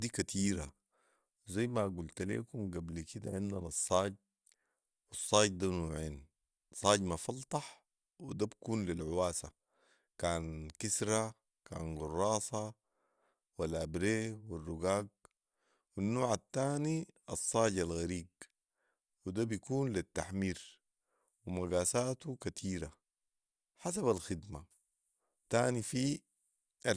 دي كتيره وذي ما قلت ليكم قبل كده عندنا الصاج، و الصاج ده نوعين، صاج مفلطح و ده بيكون للعواسة كان كسرة كان قراصة والابري و الرقاق. النوع التاني الصاج الغريق و ده بيكون للتحمير و مقاساته كتيرة حسب الخدمة و تاني في